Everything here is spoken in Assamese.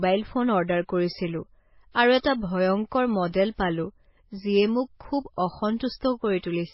মোবাইল ফোন অৰ্ডাৰ কৰিছিলো আৰু এটা ভয়ংকৰ মডেল পালো যিয়ে মোক খুব অসন্তুষ্ট কৰি তুলিছিল।